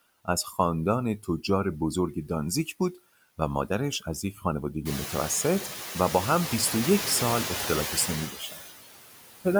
از خاندان تجار بزرگ دانزیک بود و مادرش از یک خانواده متوسط و با هم 21 سال اختلاف سنی داشتند. پدر